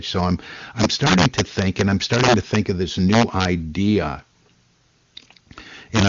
So I'm I'm starting to think, and I'm starting to think of this new idea. And I